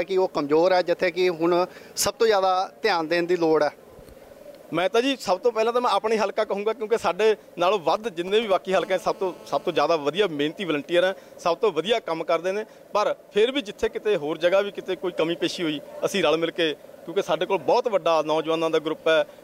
ਕਿ ਉਹ ਕਮਜ਼ੋਰ ਹੈ ਜਿੱਥੇ ਕਿ ਹੁਣ ਸਭ ਤੋਂ ਜ਼ਿਆਦਾ ਧਿਆਨ ਦੇਣ ਦੀ ਲੋੜ ਹੈ ਮੈਂ ਤਾਂ ਜੀ ਸਭ ਤੋਂ ਪਹਿਲਾਂ ਤਾਂ ਮੈਂ ਆਪਣੇ ਹਲਕਾ ਕਹੂੰਗਾ ਕਿਉਂਕਿ ਸਾਡੇ ਨਾਲੋਂ ਵੱਧ ਜਿੰਨੇ ਵੀ ਬਾਕੀ ਹਲਕੇ ਸਭ ਤੋਂ ਸਭ ਤੋਂ ਜ਼ਿਆਦਾ ਵਧੀਆ ਮਿਹਨਤੀ ਵਲੰਟੀਅਰ ਆ ਸਭ ਤੋਂ ਵਧੀਆ ਕੰਮ ਕਰਦੇ ਨੇ ਪਰ ਫਿਰ ਵੀ ਜਿੱਥੇ ਕਿਤੇ ਹੋਰ ਜਗ੍ਹਾ ਵੀ ਕਿਤੇ ਕੋਈ ਕਮੀ ਪੇਸ਼ੀ ਹੋਈ ਅਸੀਂ ਰਲ ਮਿਲ ਕੇ ਕਿਉਂਕਿ ਸਾਡੇ ਕੋਲ ਬਹੁਤ ਵੱਡਾ ਨੌਜਵਾਨਾਂ ਦਾ ਗਰੁੱਪ ਹੈ